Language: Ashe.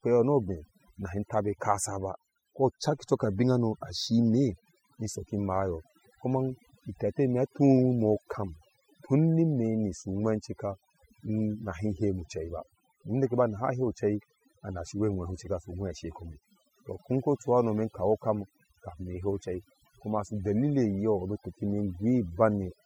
kpea nuɔdeh inahi tabe kas ba kɔ cak coka bin hano asi imɛɛ in sok in maa yɔɔ kuma itɛɛ tɛɛ mɛɛ a tuwi mɛ ɔkam tunnime nusu uŋwɛ su cika nahi hemu cɛi ba im uneke ba naha hew cɛi anasi wɛɛ ŋwe su cika ana su ŋwese kommo tɔɔ tun ko chuhano mɛ si kawi okam kamin ime hew cɛi kuma su delili yɔɔ bu tuki mɛ gui bannge